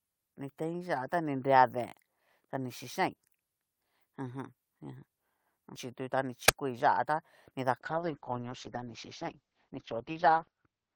ni tain yá'a ta ni nrea deen ta ni xhixhain, u jum ñajan nichutu ta ni chikoui yá'a ta nridakadoí koñoxhi ta ni xhixhain, ni xhoó ti yá'a